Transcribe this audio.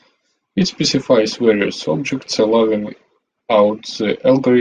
It specifies various "objects" allowing out the algorithm